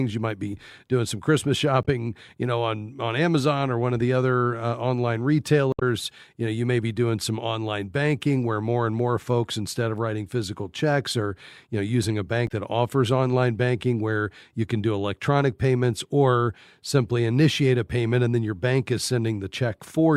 You might be doing some Christmas shopping, you know, on on Amazon or one of the other uh, online retailers. You know, you may be doing some online banking where more and more folks, instead of writing physical checks, or you know, using a bank that offers online banking where you can do electronic payments or simply initiate a payment and then your bank is sending the check for